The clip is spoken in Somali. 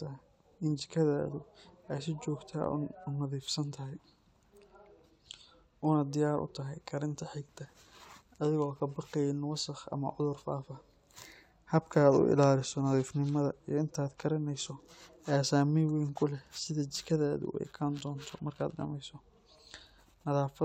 in jikadaadu ay si joogto ah u nadiifsan tahay, una diyaar u tahay karinta xigta adigoon ka baqayn wasakh ama cudur faafa. Habka aad u ilaaliso nadiifnimada inta aad karineyso ayaa saameyn weyn ku leh sida jikadaadu u ekaan doonto markaad dhameyso. Nadaafaddu